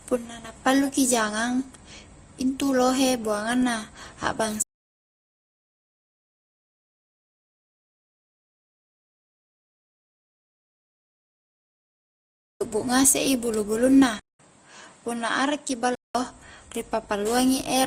Punna na pallu ki jangang intu lohe buangang na a'bangsa hukbu ngase i bulu-bulunna, punna arakki ballo ri pa palluangi ere